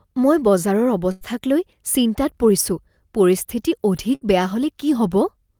মই বজাৰৰ অৱস্থাক লৈ চিন্তাত পৰিছোঁ। পৰিস্থিতি অধিক বেয়া হ'লে কি হ'ব?